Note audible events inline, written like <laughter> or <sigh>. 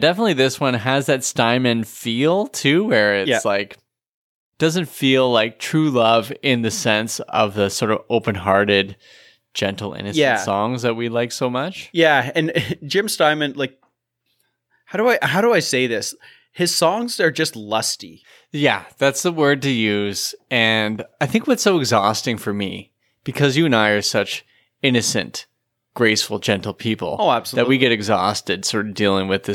definitely this one has that Steinman feel too, where it's yeah. like doesn't feel like true love in the sense of the sort of open hearted gentle, innocent yeah. songs that we like so much. Yeah, and <laughs> Jim Steinman, like, how do I how do I say this? His songs are just lusty. Yeah, that's the word to use. And I think what's so exhausting for me, because you and I are such innocent, graceful, gentle people. Oh, absolutely. That we get exhausted sort of dealing with this